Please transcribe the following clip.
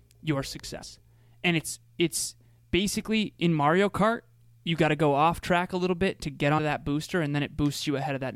your success and it's it's basically in mario kart you got to go off track a little bit to get onto that booster and then it boosts you ahead of that